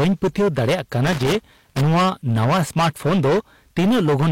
ᱵᱟᱹᱧ ᱯᱟᱹᱛᱭᱟᱹᱣ ᱫᱟᱲᱮᱭᱟᱜ ᱠᱟᱱᱟ ᱡᱮ ᱱᱚᱶᱟ ᱱᱟᱶᱟ ᱥᱢᱟᱨᱴᱯᱷᱳᱱ ᱫᱚ ᱛᱤᱱᱟᱹᱜ ᱞᱚᱜᱚᱱ